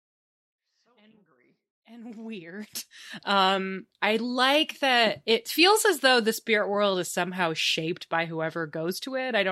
So and, angry and weird. Um, I like that it feels as though the spirit world is somehow shaped by whoever goes to it. I don't